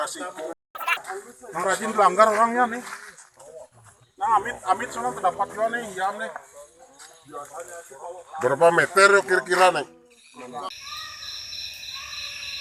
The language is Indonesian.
masih sudah. Nah, rajin langgar orangnya nih. Nah, amit amit soalnya terdapat juga nih, ya nih. Berapa meter kira-kira nih?